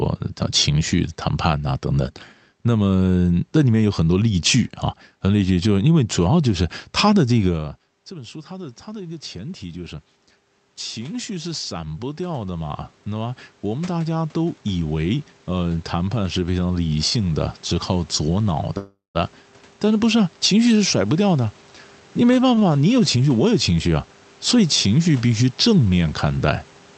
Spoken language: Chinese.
做叫情绪谈判呐等等。那么这里面有很多例句啊，很例句，就是因为主要就是他的这个这本书，他的他的一个前提就是情绪是散不掉的嘛，那么我们大家都以为呃谈判是非常理性的，只靠左脑的，但是不是啊？情绪是甩不掉的，你没办法，你有情绪，我有情绪啊，所以情绪必须正面看待。